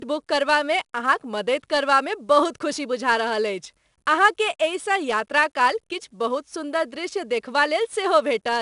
Book करबामे अहाँक मदति करबामे बहुत खुसी बुझा रहल अछि, अहाँकेँ एहिसँ यात्राकाल किछु बहुत सुंदर दृश्य देखबालेल सेहो भेटत।